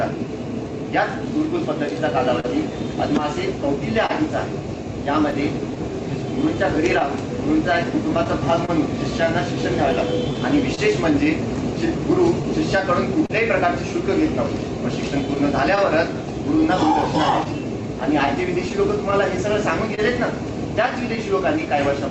जाते याच गुरुकुल पद्धतीचा कालावधी अदमासे कौटिल्य आधीचा आहे यामध्ये गुरूंच्या घरी राहून गुरूंचा एक कुटुंबाचा भाग म्हणून शिष्यांना शिक्षण घ्यावं लागतं आणि विशेष म्हणजे गुरु शिष्याकडून कुठल्याही प्रकारचे शुल्क घेत नव्हते पण शिक्षण पूर्ण झाल्यावरच गुरूंना गुरुदक्षिणा आणि आजचे विदेशी लोक तुम्हाला हे सगळं सांगून गेलेत ना त्याच विदेशी लोकांनी काही वर्षापूर्वी